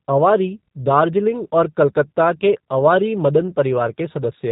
अवारी दार्जिलिंग और कलकत्ता के अवारी मदन परिवार के सदस्य